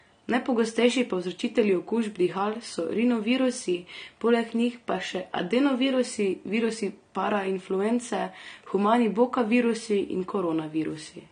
Najpogostejši povzročitelji okužb dihal so rinovirusi, poleg njih pa še adenovirusi, virusi parainfluence, humani bokavirusi in koronavirusi.